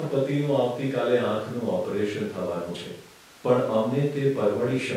પતિનું આવતીકાલે આંખનું ઓપરેશન થવાનું છે પણ અમને તે પરવડી